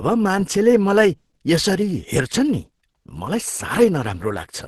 मान्छेले मलाई यसरी हेर्छन् नि, मलाई साह्रै नराम्रो लाग्छ।